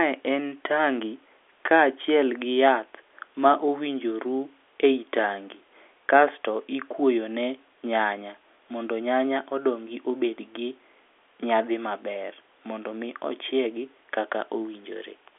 en tangi, kaachiel gi yath ma owinjo ru ei tangi. Kasto ikwoyo ne nyanya, mondo nyanya odongi obed gi nyadhi maber. Mondo mi ochiegi kaka owinjore.